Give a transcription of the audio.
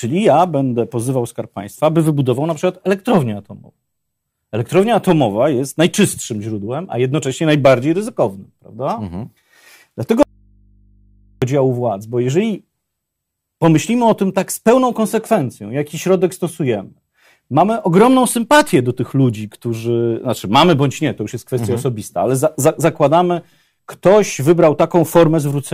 Czyli ja będę pozywał Skarb Państwa, by wybudował na przykład elektrownię atomową. Elektrownia atomowa jest najczystszym źródłem, a jednocześnie najbardziej ryzykownym, prawda? Mhm. Dlatego trójpodziału władz, bo jeżeli pomyślimy o tym tak z pełną konsekwencją, jaki środek stosujemy, mamy ogromną sympatię do tych ludzi, którzy, znaczy mamy bądź nie, to już jest kwestia mhm. osobista, ale za, za, zakładamy, ktoś wybrał taką formę zwrócenia